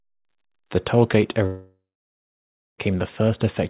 The toll-gate became the first effective